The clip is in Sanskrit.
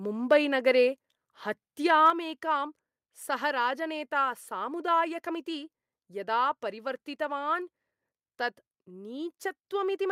मुम्बैनगरे हत्यामेकां सः राजनेता सामुदायिकमिति यदा परिवर्तितवान् तत् नीचत्वमिति